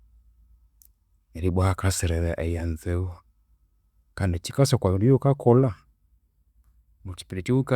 neribwa hakasirira eryanzibwa kandi kyikasighikira okwabindu ebyaghukakolha omwakyipindi